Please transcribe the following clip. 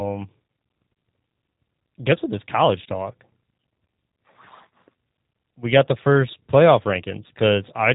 guess what? This college talk. We got the first playoff rankings because I